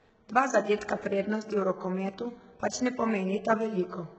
Dva zadetka prednosti v rokometu pač ne pomenita veliko.